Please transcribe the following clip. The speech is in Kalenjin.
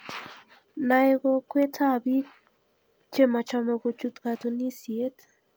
Nae kokwet ab biik chemochome kochut katunisiet.